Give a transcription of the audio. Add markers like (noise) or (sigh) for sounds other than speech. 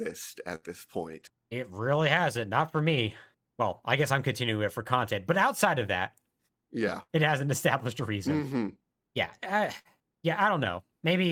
exist at this point. It really hasn't. Not for me. Well, I guess I'm continuing it for content, but outside of that, yeah, it hasn't (laughs) established a reason. Mm-hmm. Yeah, uh, yeah. I don't know. Maybe